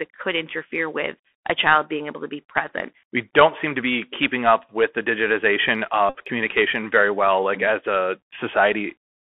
it could interfere with a child being able to be present. We don't seem to be keeping up with the digitization of communication very well, like mm-hmm. as a society